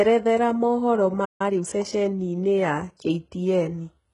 njerethera mohoro ma rĩũ sesheni ini ya K.T.N